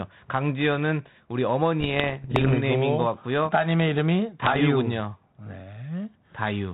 강지연은 우리 어머니의 이름이고, 닉네임인 것 같고요. 따님의 이름이 다유군요. 네. 다유,